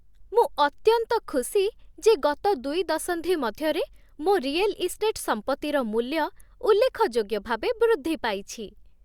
ମୁଁ ଅତ୍ୟନ୍ତ ଖୁସି ଯେ ଗତ ଦୁଇ ଦଶନ୍ଧି ମଧ୍ୟରେ ମୋ ରିୟେଲ୍ ଇଷ୍ଟେଟ୍ ସମ୍ପତ୍ତିର ମୂଲ୍ୟ ଉଲ୍ଲେଖଯୋଗ୍ୟ ଭାବେ ବୃଦ୍ଧି ପାଇଛି।